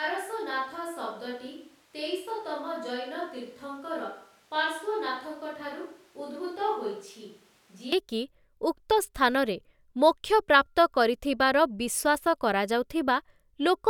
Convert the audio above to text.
ପାରସନାଥ ଶବ୍ଦଟି ତେଇଶ ତମ ଜୈନ ତୀର୍ଥଙ୍କର ପାର୍ଶ୍ୱନାଥଙ୍କ ଠାରୁ ଉଦ୍ଭୂତ ହୋଇଛି, ଯିଏକି ଉକ୍ତ ସ୍ଥାନରେ ମୋକ୍ଷ ପ୍ରାପ୍ତ କରିଥିବାର ବିଶ୍ୱାସ କରାଯାଉଥିବା